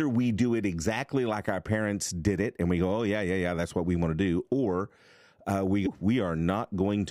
we do it exactly like our parents did it, and we go, "Oh yeah, yeah, yeah, that's what we want to do," or uh, we "We are not going